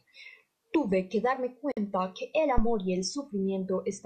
Tuve que darme cuenta que el amor y el sufrimiento están